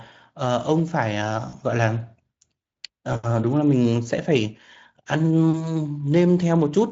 ờ, ông phải ờ, gọi là ờ, đúng là mình sẽ phải ăn nêm theo một chút